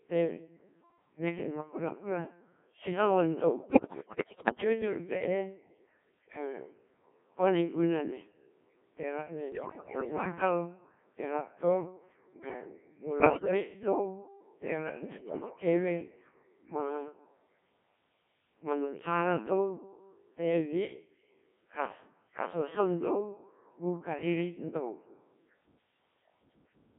te neken makura-kura silalowan tou jujur te'e one gunane tera'ne to mangangakal tera to mulalui to tera ne tomakewe ma- manusarar to tewi kas-kasesontou wukariri tou